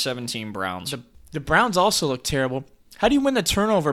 2017 Browns. The, the Browns also look terrible. How do you win the turnover